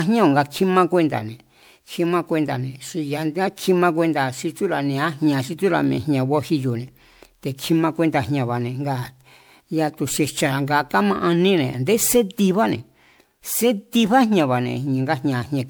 jñáa̱ nga kjima kuenda̱ne̱, kjima kuenda̱ne̱, xi ya̱a ñá kjima kuenda̱ xi tsúra̱ ni̱a jña̱ xi tsúra̱ mi̱e̱ jña̱ guajiyo̱ne̱, te̱ kjima kuenda̱ jña̱ba̱ne̱ ngaa̱ ya̱ tu̱se̱ jcha̱ra̱ nga kamaaníne̱ a̱ndé sétibáne̱, sétibán jña̱ba̱ne̱ nga jña̱, jña̱